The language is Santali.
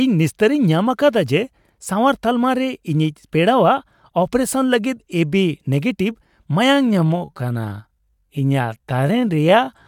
ᱤᱧ ᱱᱤᱥᱛᱟᱹᱨᱤᱧ ᱧᱟᱢ ᱟᱠᱟᱫᱟ ᱡᱮ ᱥᱟᱶᱟᱨ ᱛᱟᱞᱢᱟ ᱨᱮ ᱤᱧᱤᱡ ᱯᱮᱲᱟᱣᱟᱜ ᱚᱯᱟᱨᱮᱥᱚᱱ ᱞᱟᱹᱜᱤᱫ ᱮᱵᱤ ᱱᱮᱜᱮᱴᱤᱷ ᱢᱟᱭᱟᱢ ᱧᱟᱢᱚᱜ ᱠᱟᱱᱟ ᱾ ᱤᱧᱟᱜ ᱛᱟᱨᱮᱱ ᱨᱮᱭᱟᱜ